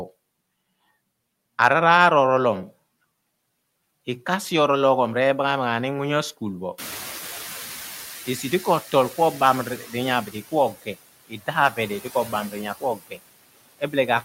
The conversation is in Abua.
araaraar orolohom. Ikasi orolom rebaghami ghaani muny a school pho osidi kotool kuobam miiya abidi kuogheer idaabili di kobam riinya abidi kuogeh ebileteeyn